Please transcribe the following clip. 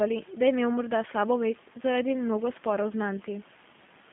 da je imel morda slabo vest zaradi mnogo sporov z znanci.